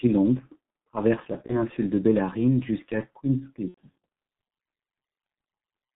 Geelong, traverse la péninsule Bellarine jusqu'à Queenscliff.